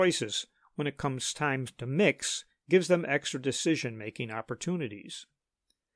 choices when it comes time to mix gives them extra decision making opportunities.